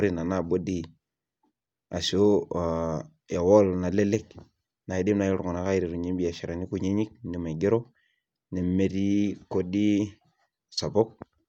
ore Nena Kodi, ashu nalele k naidim naaji, iltunganak aiterunye biasharani kunyinyik idim aigero. nemetii Kodi sapuk.